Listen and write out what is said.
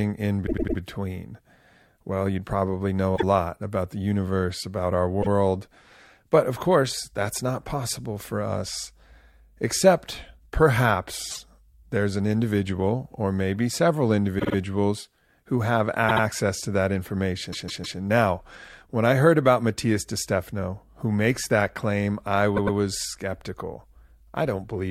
in between? Well, you'd probably know a lot about the universe, about our world. But of course, that's not possible for us, except perhaps there's an individual or maybe several individuals who have access to that information. Now, when I heard about Matias De Stefano, who makes that claim, I was skeptical. I don't believe